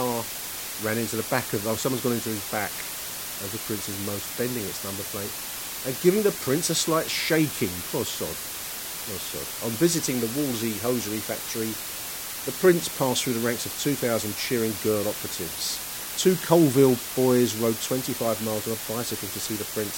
car ran into the back of, oh, someone's gone into his back of the Prince's motor, bending its number plate and giving the Prince a slight shaking. Poor sod. Poor sod. On visiting the Wolsey hosiery factory, the Prince passed through the ranks of 2,000 cheering girl operatives. Two Coalville boys rode 25 miles on a bicycle to see the prince,